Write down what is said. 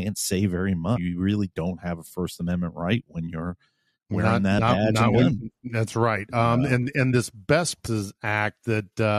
say very much. You really don't have a First Amendment right when you're wearing not, that not, badge. Not when, that's right. Um, and and this Best Practices Act that uh,